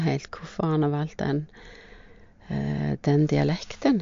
heilt, hvorfor han har valgt den den dialekten.